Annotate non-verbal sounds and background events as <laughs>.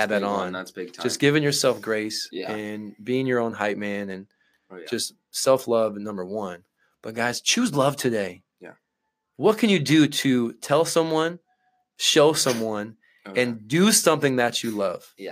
add that on. That's big time. Just giving yourself grace yeah. and being your own hype man and oh, yeah. just self love number one. But guys, choose love today. Yeah. What can you do to tell someone, show <laughs> someone, okay. Oh, and do something that you love? Yeah.